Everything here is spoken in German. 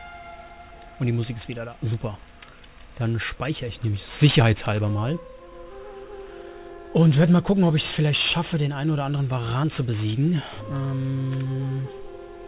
Und die Musik ist wieder da. Super. Dann speichere ich nämlich sicherheitshalber mal. Und werde mal gucken, ob ich es vielleicht schaffe, den einen oder anderen Varan zu besiegen. Ähm